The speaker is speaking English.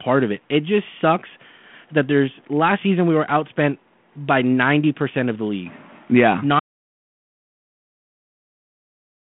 part of it. It just sucks that there's last season we were outspent by 90% of the league. Yeah. Nottingham